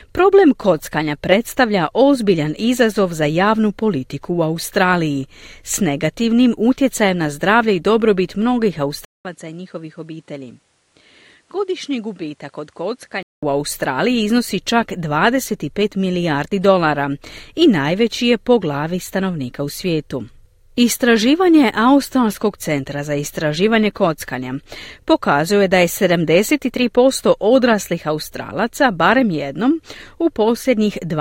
Problem kockanja predstavlja ozbiljan izazov za javnu politiku u Australiji s negativnim utjecajem na zdravlje i dobrobit mnogih Australaca i njihovih obitelji. Godišnji gubitak od kockanja u Australiji iznosi čak 25 milijardi dolara i najveći je po glavi stanovnika u svijetu. Istraživanje Australskog centra za istraživanje kockanja pokazuje da je 73% odraslih Australaca barem jednom u posljednjih